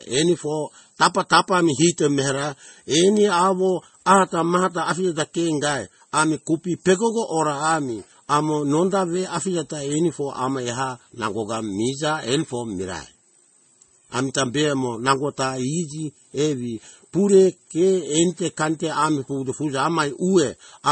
enifo tapa - tapa mihito mera eni awo ata mata afije ta ke ingai ami kupi pegogo ora ami amo nonda ve afije ta enifo amo eha nangota miza enifo mirai amita be emo nangota iji evi pure ke ente kante ami puvuto fuza amai uwe